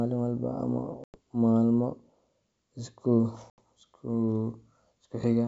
maalin walba ama maalmo isku xiga